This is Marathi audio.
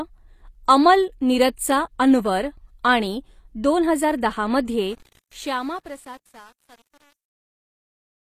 अमल नीरदचा 'अन्वर' आणि दोन हजार दहा मध्ये श्यामाप्रसादचा सनसनाटी 'इलेक्ट्रा'